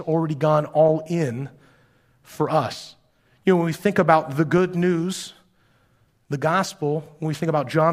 already gone all in for us. You know, when we think about the good news, the gospel, when we think about John